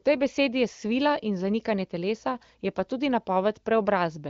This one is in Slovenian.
tej besedi je svila in zanikanje telesa, je pa tudi napoved preobrazbe.